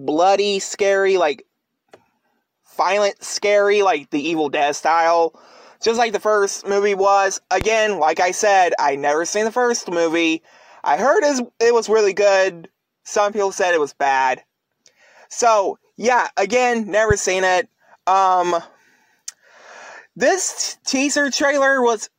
bloody scary like violent scary like the Evil Dead style. Just like the first movie was. Again, like I said, I never seen the first movie. I heard it was really good some people said it was bad. So, yeah, again, never seen it. Um, this teaser trailer was